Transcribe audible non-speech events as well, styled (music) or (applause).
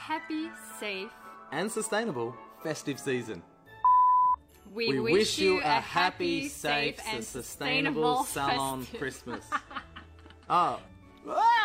happy, safe, and sustainable festive season. We, we wish, wish, you a happy, safe, and sustainable, sustainable salon Christmas. oh, (laughs)